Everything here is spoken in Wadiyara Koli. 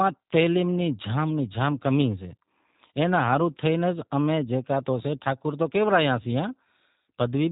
میں تعلیم نیں جام میں جام کمی سے، اینا ہاروں تھے امیں ٹھاکر تو کہورایاسیاں پدوی